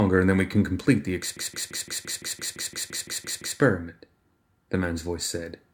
longer, and then we can complete the experiment, the man's voice said.